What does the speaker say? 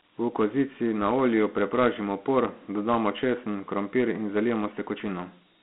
V kozici na olju prepražimo por, dodamo česen, krompir in zalijemo s tekočino.